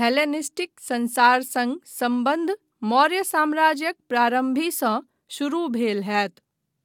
Hellenistic संसार सङ्ग सम्बन्ध मौर्य साम्राज्यक प्रारम्भहिसँ शुरू भेल होयत।